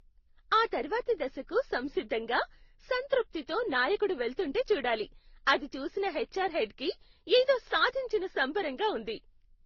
ఆతర్వాతి దశకు సంసిద్ధంగా, సంతృప్తితో నాయకుడు వెళ్తుంటే చూడాలి, అది చూసిన హెచ్ఆర్ హెడ్ కి ఏదో సాధించిన సంబరంగా ఉంది.